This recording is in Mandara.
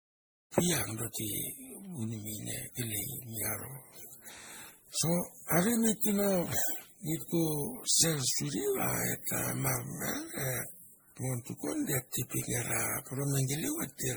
kapuk kopi a do te unmi nge kelei mi aro. Sor are mi tino ko ser suri va e ta mar ber, e mon tukon di et tino git ko ser suri va e ta geleu et te